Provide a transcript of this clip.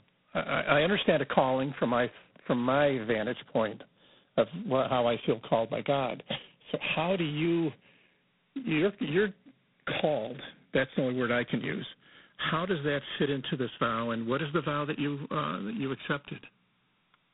I, I understand a calling from my from my vantage point of wh- how I feel called by God. So how do you you're you're called? That's the only word I can use. How does that fit into this vow, and what is the vow that you uh, that you accepted?